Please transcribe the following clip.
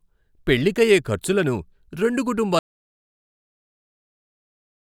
పెళ్లికయ్యే ఖర్చులను రెండు కుటుంబాలు